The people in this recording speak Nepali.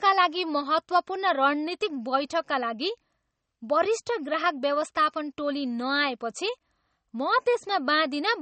लागि महत्त्वपूर्ण रणनीतिक बैठकका लागि वरिष्ठ ग्राहक व्यवस्थापन टोली नआएपछि म त्यसमा बाँधिन